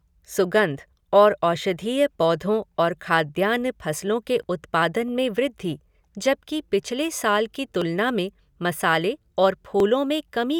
सुगंध और औषधीय पौधों और खाद्यान्न फसलों के उत्पादन में वृद्धि, जबकि पिछले साल की तुलना में मसाले और फूलों में कमी